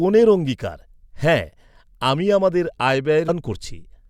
কনের অঙ্গীকার, হ্যাঁ, আমি আমাদের আয় ব্যয়ের করছি।